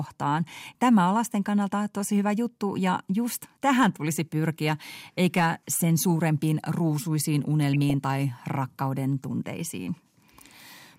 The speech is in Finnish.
kohtaan. Tämä on lasten kannalta tosi hyvä juttu ja just tähän tulisi pyrkiä, eikä sen suurempiin ruusuisiin unelmiin tai rakkauden tunteisiin.